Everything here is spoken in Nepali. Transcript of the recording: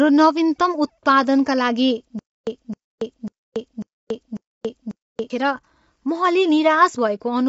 नवीनतम उत्पादनका लागि देखेर म अलि निराश भएको